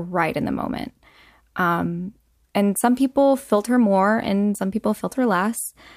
right in the moment. Um, and some people filter more and some people filter less.